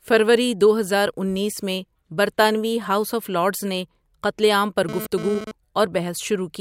فروری دوہزار انیس میں، برطانوی ہاؤس آف لارڈز نے قتل عام پر گفتگو اور بحث شروع